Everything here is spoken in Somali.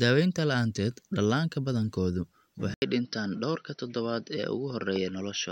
Daawaynta la'aanteed, dhallaanka badankoodu waxay dhintaan dhawrka toddobaad ee ugu horreeya noloshooda.